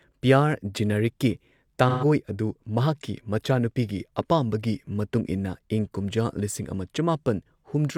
pair ꯖꯤꯅꯔꯦꯠꯀꯤ ꯇꯥꯡꯒꯣꯏ ꯑꯗꯨ ꯃꯍꯥꯛꯀꯤ ꯃꯆꯥꯅꯨꯄꯤꯒꯤ ꯑꯄꯥꯝꯕꯒꯤ ꯃꯇꯨꯡ ꯏꯟꯅ ꯏꯪ ꯀꯨꯝꯖꯥ ꯂꯤꯁꯤꯡ ꯑꯃ ꯆꯃꯥꯄꯟ